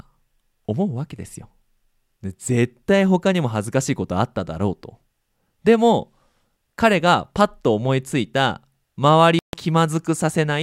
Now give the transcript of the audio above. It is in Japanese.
思うわけですよで絶対他にも恥ずかしいことあっただろうとでも彼がパッと思いついた周り気まずくさせな